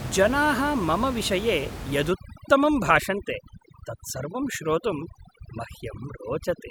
जनाः मम विषये यदुत्तमं भाषन्ते तत्सर्वं श्रोतुम् मह्यं रोचते।